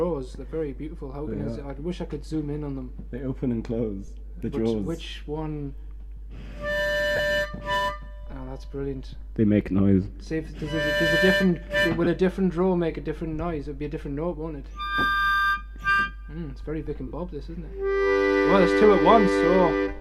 drawers. They're very beautiful. How can I, I wish I could zoom in on them. They open and close the which, drawers. Which one that's brilliant. They make noise. See if there's a, there's a different. Will a different draw make a different noise? It'd be a different note, won't it? Mm, it's very Vic and Bob, this, isn't it? Well, it's two at once. Oh,